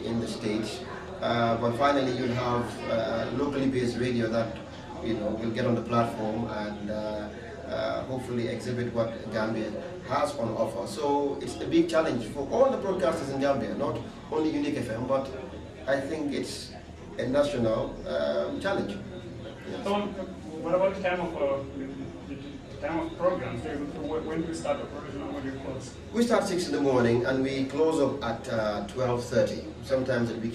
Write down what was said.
in the States, but finally you'll have locally based radio that you know will get on the platform and uh, hopefully exhibit what Gambia has on offer. So it's a big challenge for all the broadcasters in Gambia, not only Unique FM, but I think it's a national um, challenge. Yes. So what about the time of uh, of programs, when do you start operation? and when do you close? We start 6 in the morning and we close up at uh, 12.30. Sometimes at